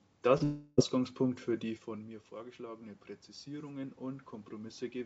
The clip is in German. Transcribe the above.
Das Ausgangspunkt für die von mir vorgeschlagenen Präzisierungen und Kompromisse gewesen.